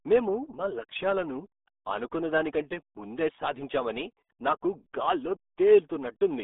మేము మా లక్ష్యాలను అనుకున్నదాని కంటే ముందే సాధించామని నాకు గాల్లో తేలుతున్నట్టు ఉంది!